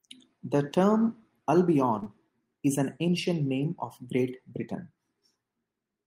The term "Albion", is an ancient name of Great Britain.